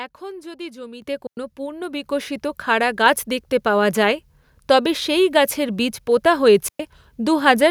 এখন যদি জমিতে কোনও পূর্ণ বিকশিত খাড়া গাছ দেখতে পাওয়া যায়, তবে সেই গাছের বীজ পোঁতা হয়েছে দুহাজার